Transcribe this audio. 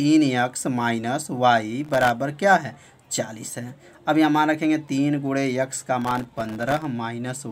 तीन x minus Y बराबर क्या है चालीस है अब यहाँ मान रखेंगे तीन गुड़े यक्स का मान पंद्रह माइनस